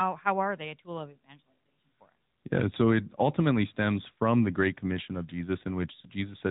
how are they a tool of evangelization for us? Yeah, so it ultimately stems from the Great Commission of Jesus, in which Jesus says,